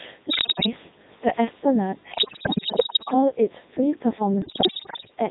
likewise the esplanade has cancelled all its free performances at